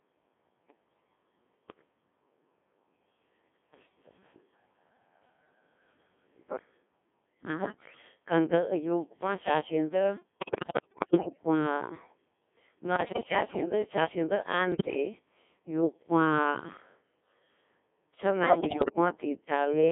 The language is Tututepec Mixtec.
ajan kandoyo kuxhaxhin ndo yokuan maxhaxaxi ndo xhaxhindo kandeyuu kuan, chavayi yuu kuan titalé